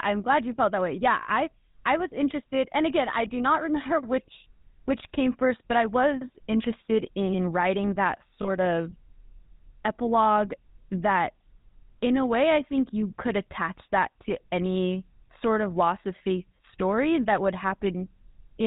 I'm glad you felt that way. Yeah, I I was interested, and again, I do not remember which which came first, but I was interested in writing that sort of epilogue that in a way I think you could attach that to any sort of loss of faith story that would happen in